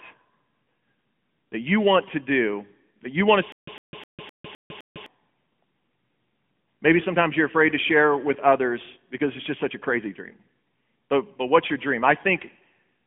that you want to do, that you want to see Maybe sometimes you're afraid to share with others because it's just such a crazy dream. But, but what's your dream? I think